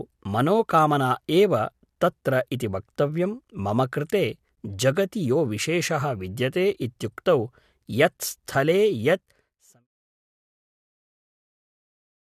मनोकामना एव तत्र इति वक्तव्यं मम कृते जगति यो विशेषः विद्यते इत्युक्तौ यत्स्थले यद् समीचीनतया प्राप्यते